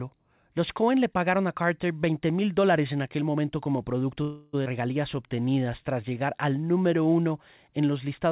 los Cohen le pagaron a Carter 20 mil dólares en aquel momento como producto de regalías obtenidas tras llegar al número uno en los listados